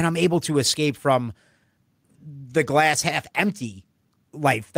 I'm able to escape from the glass half empty life